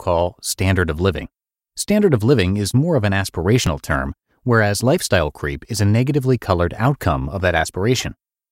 call standard of living. Standard of living is more of an aspirational term, whereas lifestyle creep is a negatively colored outcome of that aspiration.